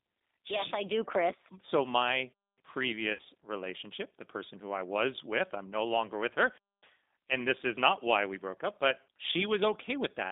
Yes, she, I do, Chris. So my previous relationship, the person who I was with, I'm no longer with her, and this is not why we broke up, but she was okay with that.